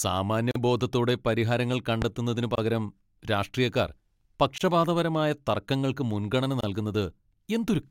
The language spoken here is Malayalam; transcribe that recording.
സാമാന്യബോധത്തോടെ പരിഹാരങ്ങൾ കണ്ടെത്തുന്നതിന് പകരം രാഷ്ട്രീയക്കാർ പക്ഷപാതപരമായ തർക്കങ്ങൾക്ക് മുൻഗണന നൽകുന്നത് എന്തൊരു